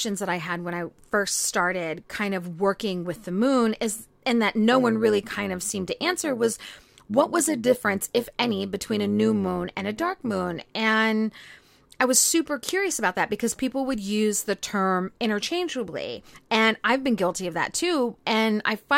that I had when I first started kind of working with the moon is, and that no one really kind of seemed to answer, was what was the difference, if any, between a new moon and a dark moon? And I was super curious about that because people would use the term interchangeably. And I've been guilty of that too. And I